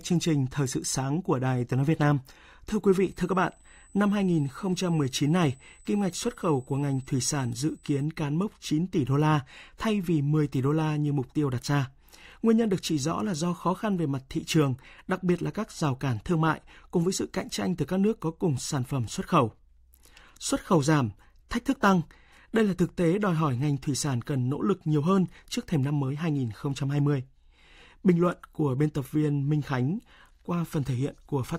chương trình Thời sự sáng của Đài Tiếng nói Việt Nam. Thưa quý vị, thưa các bạn, năm 2019 này, kim ngạch xuất khẩu của ngành thủy sản dự kiến cán mốc 9 tỷ đô la thay vì 10 tỷ đô la như mục tiêu đặt ra. Nguyên nhân được chỉ rõ là do khó khăn về mặt thị trường, đặc biệt là các rào cản thương mại cùng với sự cạnh tranh từ các nước có cùng sản phẩm xuất khẩu. Xuất khẩu giảm, thách thức tăng, đây là thực tế đòi hỏi ngành thủy sản cần nỗ lực nhiều hơn trước thềm năm mới 2020. Bình luận của biên tập viên Minh Khánh qua phần thể hiện của phát